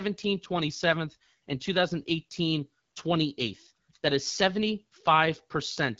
27th. And 2018, 28th. That is 75%